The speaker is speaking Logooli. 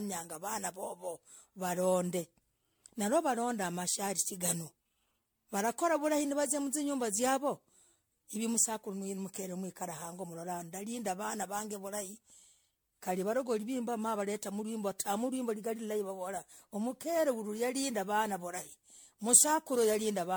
vanaa vovoo walind nanivaalondaah mashariti gogo yenyekenaa vaanah vovoo walind nanivaalondaah mashariti ganoh valakorah vulai navazia mzinyumbah jaooo i've msakuru noo mkere mwikarah hang'oo ulorah ndaalindah vanaa vag vulai kalii valagoli mwimboo!! Nawaletamimboo! Navavoolah ta mkere huyu nalindaa vaanah vulai msakuru alindah